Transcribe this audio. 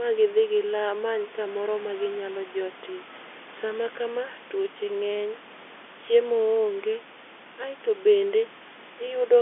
magi dhi gila gimany kamoro ma ginyalo dakie. Sama kama tuoche ng'eny chiemo onge aeto bende iyudo